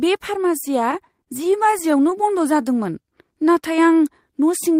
बे फार्मेसीआ जि बाजिआवनो बन्द जादोंमोन, नाथाय आं न'